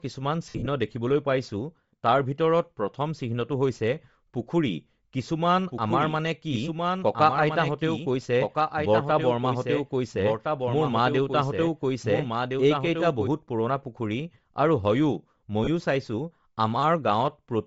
কিছুমান চিহ্ন দেখিবলৈ পাইছোঁ তাৰ ভিতৰত প্ৰথম চিহ্নটো হৈছে পুখুৰী কিছুমান আমাৰ মানে কি ককা-আইতাহঁতেও কৈছে বৰ্তা-বৰমাহঁতেও কৈছে মোৰ মা-দেউতাহঁতেও কৈছে এইকেইটা বহুত পুৰণা পুখুৰী আৰু হয়ও ময়ো চাইছোঁ আমাৰ গাঁৱত